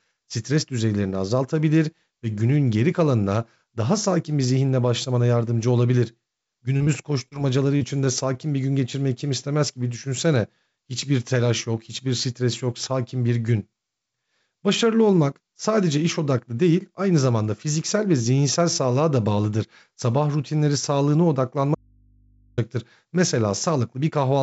stres düzeylerini azaltabilir ve günün geri kalanına daha sakin bir zihinle başlamana yardımcı olabilir. Günümüz koşturmacaları içinde sakin bir gün geçirmeyi kim istemez gibi düşünsene. Hiçbir telaş yok, hiçbir stres yok, sakin bir gün. Başarılı olmak sadece iş odaklı değil, aynı zamanda fiziksel ve zihinsel sağlığa da bağlıdır. Sabah rutinleri sağlığına odaklanmana olacaktır. Mesela sağlıklı bir kahvaltı.